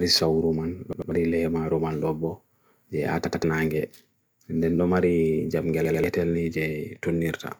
umarisaw ruman, umarilema ruman lobbo, jye atata nanghe, nnden umari jabngal petel nijye tunnirta.